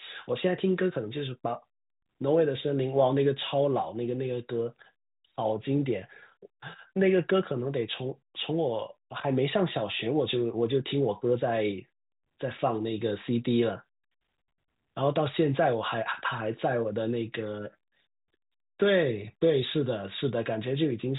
我现在听歌可能就是把《挪威的森林》哇，那个超老，那个那个歌好经典，那个歌可能得从从我还没上小学我就我就听我哥在在放那个 CD 了，然后到现在我还他还在我的那个对对，是的，是的，感觉就已经